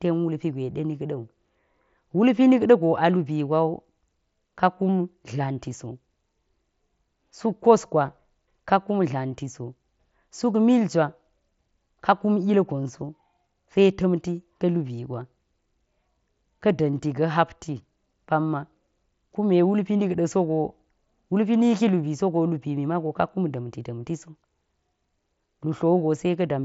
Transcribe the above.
ten wulpi gwede nik ɗa̱ wu. Wuppi nik da̱ gu alubi gwawo ka kum dlantiso, suk kas gwa, ka kum dlamti so, suk milgwa ka kun ilgonso se ta̱mti ka lebi gwa, ka̱ da̱nti ga hapti pama kuma wulpi nik ɗa̱ so walpi niki so lubi mi maga ka kum da̱nti tamti so, lutlowugo se ka dam